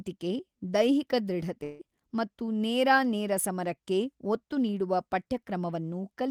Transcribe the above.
ದೈಹಿಕ ದೃಢತೆ ಮತ್ತು ನೇರಾ ನೇರ ಸಮರಕ್ಕೆ ಒತ್ತು ನೀಡುವ ಪಠ್ಯಕ್ರಮವನ್ನು